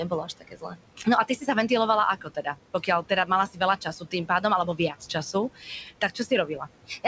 nebolo až také zlé. No a ty si sa ventilovala ako teda? Pokiaľ teda mala si veľa času tým pádom, alebo viac času, tak čo si robila? Ja som